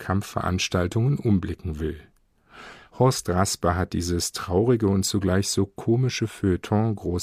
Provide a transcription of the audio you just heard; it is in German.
Wahlkampfveranstaltungen umblicken will. Horst Rasper hat dieses traurige und zugleich so komische Feuilleton